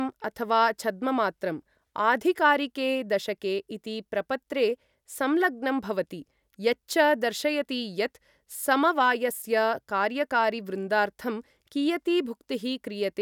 अथवा छद्ममात्रम्, आधिकारिके दशके इति प्रपत्रे संलग्नं भवति यच्च दर्शयति यत् समवायस्य कार्यकारिवृन्दार्थं कियती भुक्तिः क्रियते